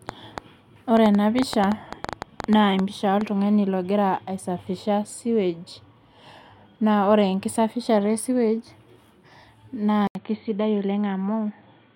Ore ena pisha naa empisha oltung'ani ogira aesafisha sewage naa ore enkisafishata e sewage naa kisidai oleng amu